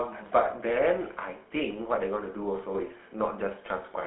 but then I think what they gonna do is not just transcribing